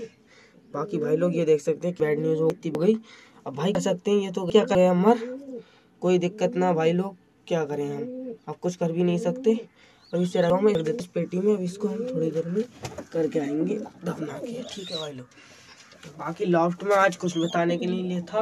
बाकी भाई लोग ये देख सकते हैं कितनी बैड न्यूज़ हो गई अब भाई क्या कर सकते हैं ये तो गया मर कोई दिक्कत ना भाई लोग क्या करें हम अब कुछ कर भी नहीं सकते अब इसे रख देता हूँ मैं इस पेटी में अब इसको हम थोड़ी देर में करके आएंगे दफना के ठीक है भाई लोग बाकी लॉफ्ट में आज कुछ बताने के लिए लिया था